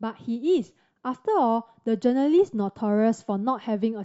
but he is after all the journalist notorious for not having a